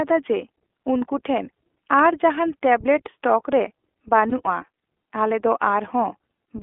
ᱟᱠᱟᱫᱟ ᱡᱮ ᱩᱱᱠᱩ ᱴᱷᱮᱱ ᱟᱨ ᱡᱟᱦᱟᱱ ᱴᱮᱵᱞᱮᱴ ᱥᱴᱚᱠ ᱨᱮ ᱵᱟᱹᱱᱩᱜᱼᱟ ᱾ ᱟᱞᱮ ᱫᱚ ᱟᱨᱦᱚᱸ